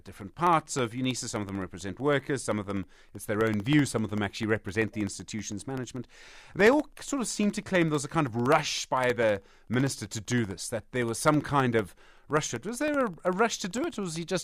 different parts of UNISA. Some of them represent workers, some of them it's their own view, some of them actually represent the institution's management. They all sort of seem to claim there was a kind of rush by the minister to do this, that there was some kind of rush Was there a, a rush to do it, or was he just